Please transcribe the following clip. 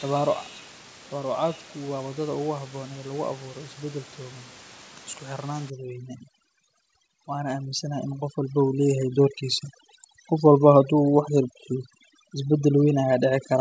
Tabarucaadku waa waddada ugu habboon ee lagu abuuro isbedel togan iyo isku xirnaan dadweyne, waxaana aaminsanahay in qof walba uu leeyahay doorkiisa. Qof walba haddii uu wax yar bixiyo, isbeddel weyn ayaa dhici kara.